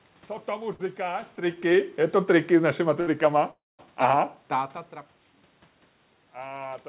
co tomu říkáš, triky? Je to triky s našima trikama? Aha. Táta trapčí. A